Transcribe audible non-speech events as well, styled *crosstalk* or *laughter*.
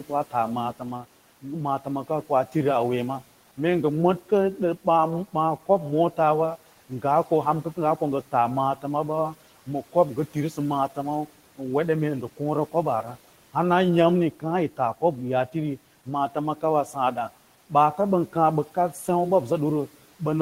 koa taa maafəma u koa tiri a wee ma, mee ngə mədkə ɓaã kbo mootawa ngara ko a ham ko ngə taa maatəma ɓa ma koɓo ngə tirisə maatəmawa yin wed mee ndə koõra koɓaarə hana yaímna yi kaã yi tao, koɓo yaa tiri maatə ma kawa saãdda, baata ɓən kaã bə kar sēu ɓobosa ɗuru *hesitation* ɓə